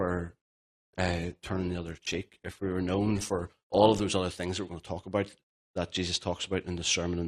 for uh, turning the other cheek, if we were known for all of those other things that we're going to talk about, that Jesus talks about in the Sermon on